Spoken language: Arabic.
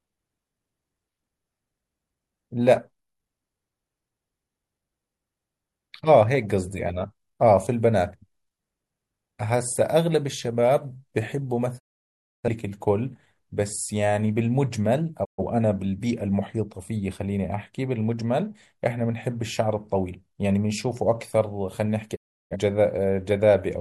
لا اه هيك قصدي انا اه في البنات هسا اغلب الشباب بحبوا مثلا لك الكل بس يعني بالمجمل او انا بالبيئة المحيطة فيي خليني احكي بالمجمل احنا بنحب الشعر الطويل يعني بنشوفه اكثر خلينا نحكي جذا- جذابة